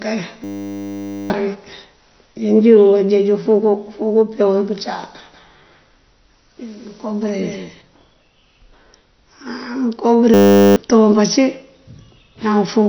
kay uncárёwi enjii wun kaajej ufúungú. Ufúungú peewun pëëcar na ngëko bëreŋ. Ngënko bëreŋ túump ací ná ufúungú.